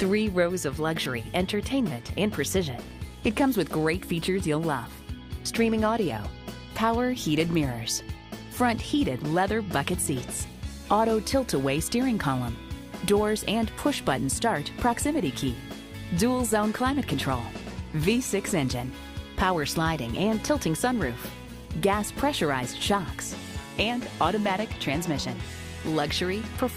Three rows of luxury, entertainment, and precision. It comes with great features you'll love. Streaming audio, power heated mirrors, front heated leather bucket seats, auto tilt-away steering column, doors and push-button start proximity key, dual zone climate control, V6 engine, power sliding and tilting sunroof, gas pressurized shocks, and automatic transmission. Luxury,